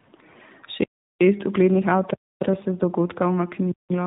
Šest uglednih avtorjev se je z dogodka umaknilo.